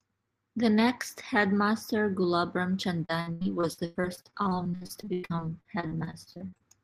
The next headmaster, Gulab Ramchandani, was the first alumnus to become headmaster.